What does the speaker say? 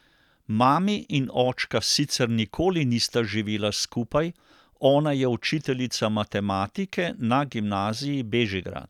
Mami in očka sicer nikoli nista živela skupaj, ona je učiteljica matematike na Gimnaziji Bežigrad.